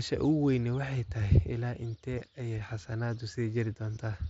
ugu weyni waxay tahay ilaa intee ayay xasaanadu sii jiri doontaa.